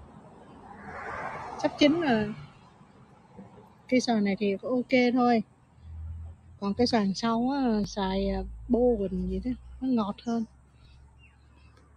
sắp chín rồi cây xoài này thì có ok thôi còn cái sàn sau á xài à, bô bình gì đó nó ngọt hơn